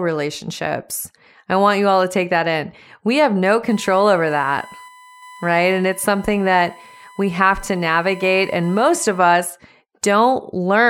relationships. I want you all to take that in. We have no control over that right? And it's something that we have to navigate. And most of us don't